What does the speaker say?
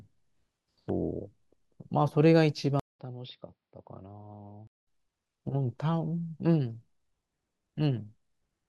そう。まあ、それが一番楽しかったかな。うん、たん、うん、うん。